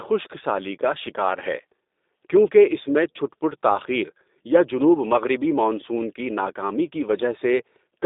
خشک سالی کا شکار ہے، کیونکہ اس میں چھٹپٹ تاخیر یا جنوب مغربی مانسون کی ناکامی کی وجہ سے